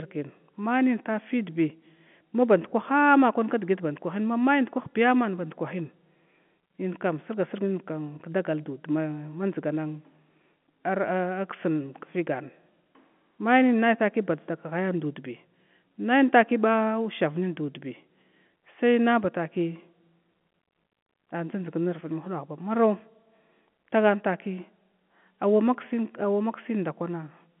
kin mai nin tafidbi madugha amma kdgit bandkwahim in kam surgsurg nin kgaldud man dʒugana ksn kvigan menin na taki badʒda khaya didbi meni ushavbi saineba taki adʒandg nirvidma hudaha bamarau tagan taki awamaksin nda.